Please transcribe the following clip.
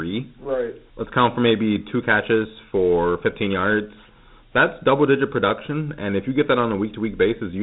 three. Right. Let's count for maybe two catches for 15 yards. That's double digit production. And if you get that on a week to week basis, you